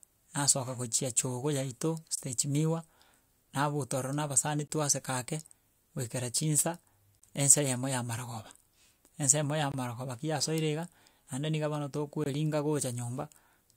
Nasoka gochia ejogoo yaito, stage miwa, nabuta ororo na abasani twaseka ake, goikera chinsa, ensa eyemo ya marogoba. Ensa eyemo ya marogoba ki yasoire iga, naende niga bono tokoeringa gocha nyomba